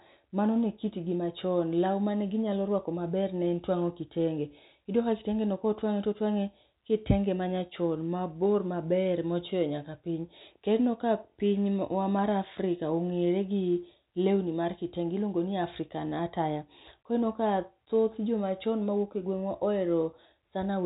mano ne kitgi machon, law mane ginyalo rwako maber ne en twang'o kitenge. Iyudo ka kitenge no kotwang'e totwang'e kitenge ma nyachon mabor maber mochweyo nyaka piny. Kendo ineno ka pinywa mar Afrika ni ong'ere gi lewni mar kitenge, iluongo ni African attire. Koro ineno ka thoth jomachon mawuok e gweng'wa oero sana